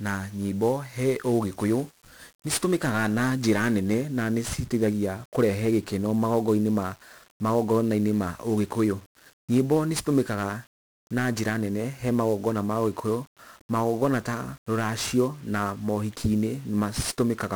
na nyĩmbo he ũgĩkũyũ, nĩ citũmĩkaga na njĩra nene, na nĩcitethagio kũrehe gĩkeno magongona, magongona-inĩ ma ũgĩkũyũ. Nyĩmbo nĩ citũmĩkaga, na njĩra nene he magongona ma ũgĩkũyũ, magongona ta rũracio, na mohiki-inĩ nĩ citũmĩkaga